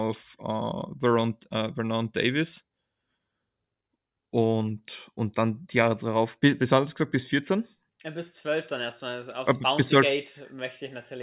auf uh, äh, Vernon, uh, äh, Vernon Davis und, und dann die Jahre darauf, bis gesagt, bis 14. Ja, bis 12 dann erstmal. Also aufs äh, Bounty Gate möchte ich